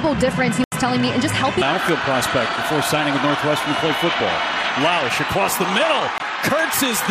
difference, he was telling me, and just helping. Outfield prospect before signing with Northwestern to play football. Lausch across the middle. Kurtz is